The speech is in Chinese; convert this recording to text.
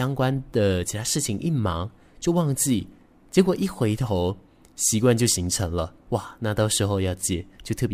关的其他事情一忙就忘记，结果一回头，习惯就形成了。哇，那到时候要戒就特别